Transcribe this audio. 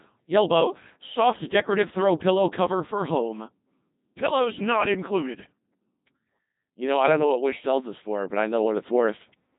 Yelbo. Soft decorative throw pillow cover for home. Pillows not included. You know, I don't know what Wish sells this for, but I know what it's worth.